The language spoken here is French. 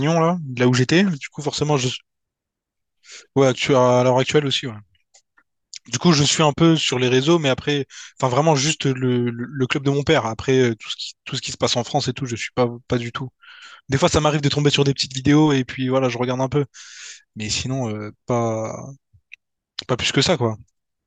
Réunion là, de là où j'étais. Du coup forcément je ouais tu à l'heure actuelle aussi ouais. Du coup je suis un peu sur les réseaux mais après enfin vraiment juste le, le, le club de mon père. Après euh, tout ce qui tout ce qui se passe en France et tout, je suis pas pas du tout. Des fois ça m'arrive de tomber sur des petites vidéos et puis voilà, je regarde un peu. Mais sinon euh, pas pas plus que ça quoi.